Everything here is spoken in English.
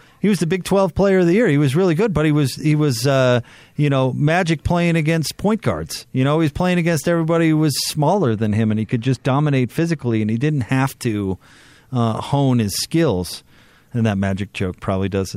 He was the Big 12 Player of the Year. He was really good, but he was he was uh, you know magic playing against point guards. You know, he was playing against everybody who was smaller than him, and he could just dominate physically, and he didn't have to uh, hone his skills and that magic joke probably does